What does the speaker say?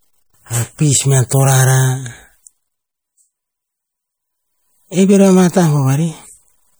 rapis mea torara. E ir koeh ama tah vova rih,